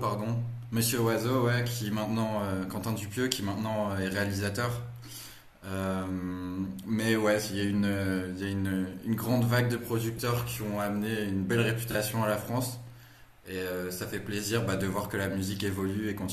pardon. Monsieur Oiseau, ouais, qui maintenant, euh, Quentin Dupieux, qui maintenant euh, est réalisateur. Euh, mais ouais, il y a, une, euh, il y a une, une grande vague de producteurs qui ont amené une belle réputation à la France. Et euh, ça fait plaisir bah, de voir que la musique évolue et continue